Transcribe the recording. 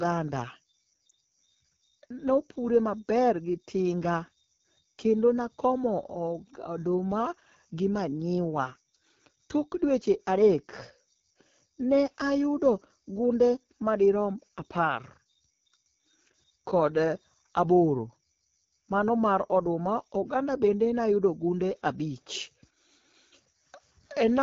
oganda. Mopure maber gi tinga, kendo nakomo oduma gi manyiwa, tok dweche adek, ne ayudo gunde madirom apar, kod aboro. Mano mar oduma. Oganda bende nayudo gunde abich.